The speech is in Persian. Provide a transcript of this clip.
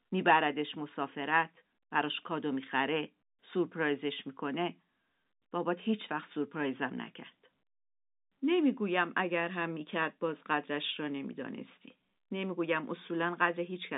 میبردش مسافرت براش کادو میخره سورپرایزش میکنه بابات هیچ وقت سورپرایزم نکرد نمیگویم اگر هم میکرد باز قدرش را نمیدانستی نمیگویم اصولا قدر هیچ